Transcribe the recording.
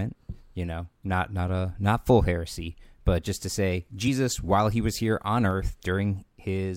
you know, not not a not full heresy, but just to say Jesus while he was here on earth during his